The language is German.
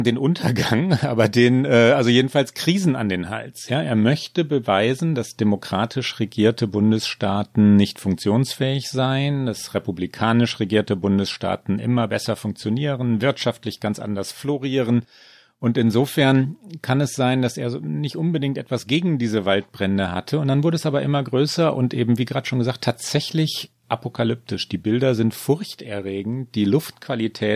den Untergang, aber den, äh, also jedenfalls Krisen an den Hals. Ja, er möchte beweisen, dass demokratisch regierte Bundesstaaten nicht funktionsfähig seien, dass republikanisch regierte Bundesstaaten immer besser funktionieren, wirtschaftlich ganz anders florieren. Und insofern kann es sein, dass er nicht unbedingt etwas gegen diese Waldbrände hatte. Und dann wurde es aber immer größer und eben, wie gerade schon gesagt, tatsächlich apokalyptisch. Die Bilder sind furchterregend. Die Luftqualität